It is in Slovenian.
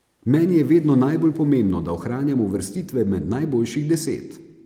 Meni je vedno najbolj pomembno, da ohranjamo uvrstitve med najboljših deset.